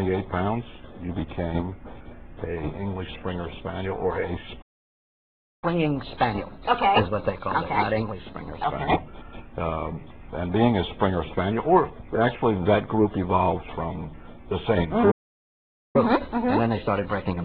28 pounds, you became a English Springer Spaniel or a springing spaniel. Okay. Is what they called okay. it, not English Springer Spaniel. Okay. Um, and being a Springer Spaniel, or actually that group evolved from the same mm-hmm, group. Mm -hmm, mm -hmm. And then they started breaking them